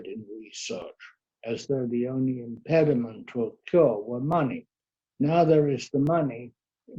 in research, as though the only impediment to a cure were money. Now there is the money.